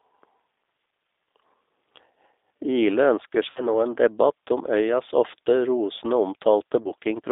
Ihle ønsker en debatt om Øyas ofte rosende omtalte bookingprofil.